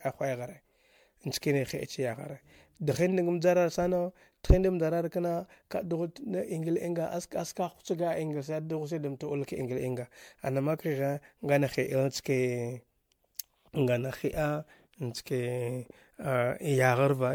hwai ghare nchkane ti’ a cha yaghare dghin da ma ga jarar sanau tihin dam jarar knau ka’a dghwa da ingil inga as ka askagh huchage damta oui ka ingil inga anamak ghighe ngana hi’’il nchkee ngana gi’a nchke a yaghar va